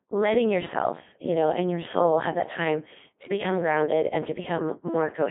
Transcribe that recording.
letting yourself, you know, and your soul have that time to become grounded and to become more